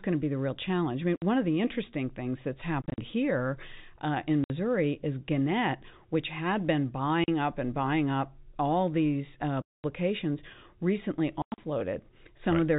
going to be the real challenge. I mean, one of the interesting things that's happened here uh, in Missouri is Gannett, which had been buying up and buying up all these uh, publications, recently offloaded some right. of their